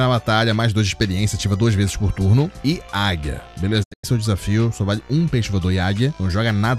na batalha, mais dois de experiência, ativa duas vezes por turno e águia. Beleza, esse é o desafio, só vale um peixe voador e águia. Não joga nada